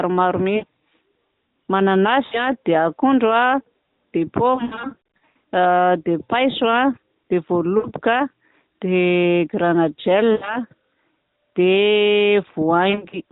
maromaro mi mananasy a dia akondro a dia paoma dia paiso a dia voaloboka a dia garanadrelina a dia voangy.